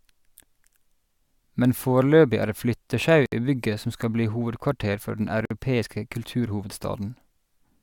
Men foreløbig er det flyttesjau i bygget som skal bli hovedkvarter for den europeiske kulturhovedstaden.